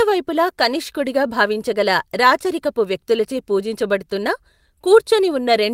వైపులా కనిష్కుడిగా భావించగల రాచరికపు వ్యక్తులచే పూజించబడుతున్న కూర్చొని ఉన్న